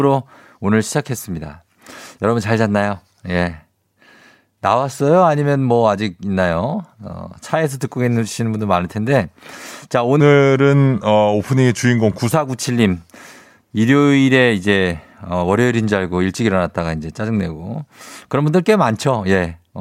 오늘 시작했습니다. 여러분 잘 잤나요? 예. 나왔어요? 아니면 뭐 아직 있나요? 어, 차에서 듣고 계시는 분들 많을 텐데. 자, 오늘은 어, 오프닝의 주인공 9497님. 일요일에 이제 어, 월요일인 줄 알고 일찍 일어났다가 이제 짜증내고. 그런 분들 꽤 많죠. 예.